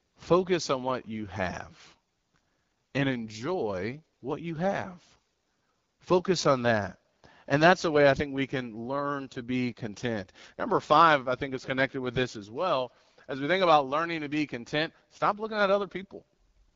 Focus on what you have and enjoy what you have. Focus on that. And that's the way I think we can learn to be content. Number five, I think, is connected with this as well. As we think about learning to be content, stop looking at other people.